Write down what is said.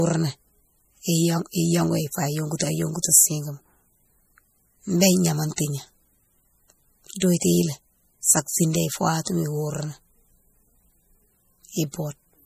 wourini iyongoughi fa yongoutou sigue ma bé gnama tigné, idouithilé sa fidéye fa watima wourini ibode